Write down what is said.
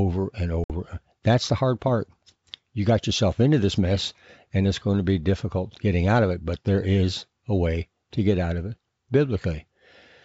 over and over. That's the hard part. You got yourself into this mess, and it's going to be difficult getting out of it, but there is a way to get out of it biblically.